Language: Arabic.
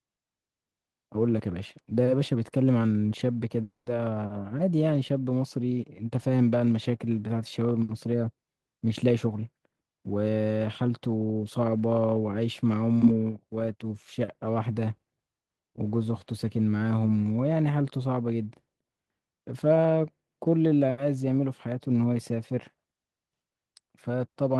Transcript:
اقول لك يا باشا ده يا باشا بيتكلم عن شاب كده عادي يعني شاب مصري انت فاهم بقى المشاكل بتاعت الشباب المصرية مش لاقي شغل وحالته صعبة وعايش مع أمه وأخواته في شقة واحدة وجوز أخته ساكن معاهم ويعني حالته صعبة جدا فكل اللي عايز يعمله في حياته إن هو يسافر فطبعا